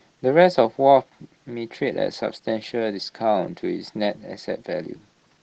the rest of wharf may trade at substantial A discount to its net asset value